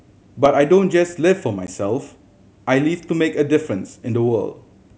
but I don't just live for myself I live to make a difference in the world